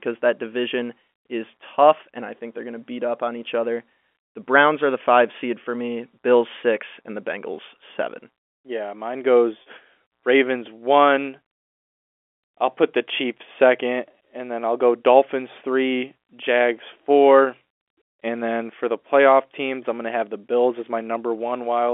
because that division is tough and I think they're going to beat up on each other. The Browns are the five seed for me, Bills six, and the Bengals seven. Yeah, mine goes Ravens one. I'll put the Chiefs second, and then I'll go Dolphins three, Jags four, and then for the playoff teams, I'm going to have the Bills as my number one wild